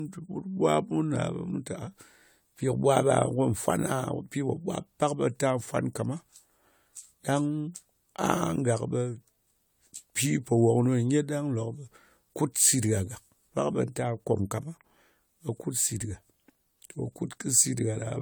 ɓut ɓwap mun ɗa, ɓe mu te, a, pi kɨ ɓwap aha, ko nfwan aha, pi pò ɓwap. Pak ɓe ta nfwan ka ma ɗang aha gak ɓe pu pò wòng ɗo nyɨ nyet, ɗang lok ɓe kut sit gha gàk. Pak ɓe ta kòm ka ma, ɓe kut sìt nghà. To, kut kɨ sìt gha ɗa,